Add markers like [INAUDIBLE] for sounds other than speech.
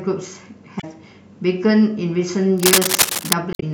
groups have [UNINTELLIGIBLE] in recent years doubling in